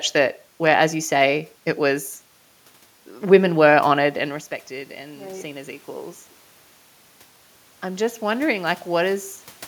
that, where, as you say, it was women were honored and respected and right. seen as equals I'm just wondering, like, what has